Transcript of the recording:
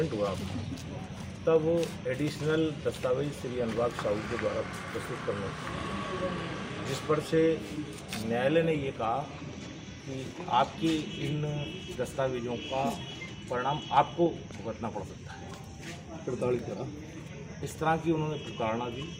हुआ तब एडिशनल दस्तावेज श्री अनुराग साहू के द्वारा प्रस्तुत करने जिस पर से न्यायालय ने ये कहा कि आपके इन दस्तावेजों का परिणाम आपको भुगतना पड़ सकता है प्रताड़ित करा इस तरह की उन्होंने प्रताड़ना दी